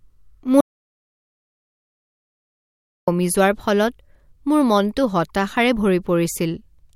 মোৰ কমি যোৱাৰ ফলত মোৰ মনটো হতাশাৰে ভৰি পৰিছিল।